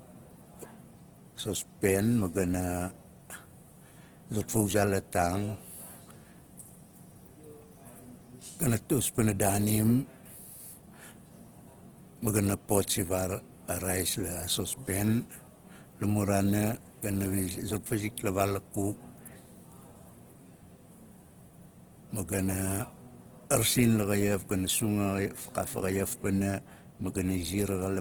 sospen ma gana zuruk fawuzaa la taang gana tus pana daanim ma gana pot sivaar a raais a sospen la muraana gana zuruk fa wizik zuruk fa wizik la vaal a kuk ma gana rasin la xaiaf gana sung a xaiaf fakaaf a xaiaf pana ma gana ziar xa la